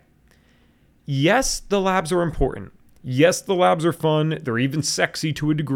Yes, the labs are important. Yes, the labs are fun. They're even sexy to a